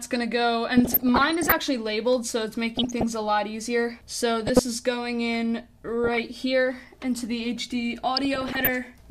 going to go, and mine is actually labeled, so it's making things a lot easier. So this is going in right here into the HD audio header.